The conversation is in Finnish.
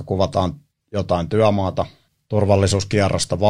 kuvataan jotain työmaata turvallisuuskierrosta